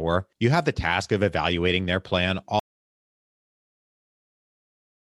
you have the task of evaluating their plan all